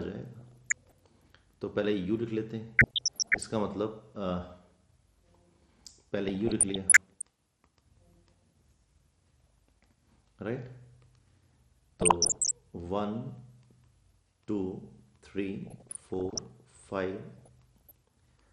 जाएगा तो पहले यू लिख लेते हैं इसका मतलब आ, पहले यू लिख लिया राइट तो one two three four five